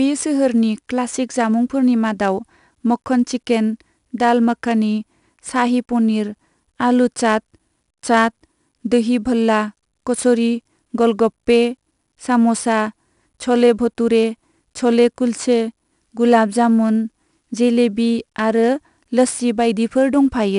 बे सोहोरनि क्लासिक जामुंफोरनि मादाव मक्खन चिकेन, दाल मखानी, शाही पनीर, आलू चाट, चाट, दही भल्ला, कच'री, ग'ल गप्पे, साम'सा, छ'ले भटूरे, छ'ले कुल्चे, गुलाब जामुन, जेलेबी आरो लस्सी बायदिफोर दंफायो।